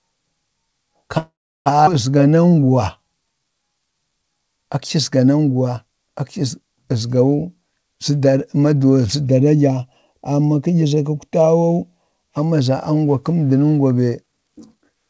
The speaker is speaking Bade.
kaalayu azga naŋguwa, akici azgauu maduwa zə daraja, amma kə jo za kə tawau amaza aŋgwa kəndi be